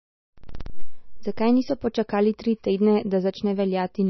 Zakaj niso počakali tri tedne, da začne veljati